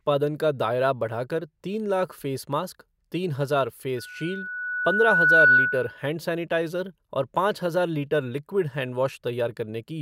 उत्पादन का दायरा बढ़ाकर तीन लाख फ़ेस मास्क, तीन हजार फेस शील्ड, पंद्रह हजार लीटर हैंड सैनिटाइज़र और पाँच हजार लीटर लिक्विड हैंड वॉश तैयार करने की